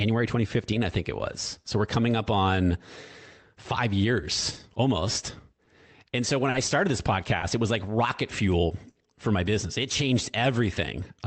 January 2015, I think it was. So we're coming up on five years almost. And so when I started this podcast, it was like rocket fuel for my business. It changed everything. I